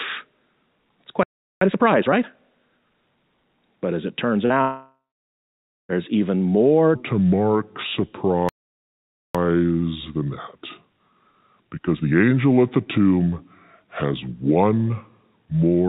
It's quite a surprise, right? But as it turns out, there's even more to mark surprise than that. Because the angel at the tomb has one more